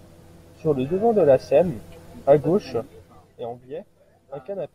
Sur le devant de la scène, à gauche et en biais, un canapé.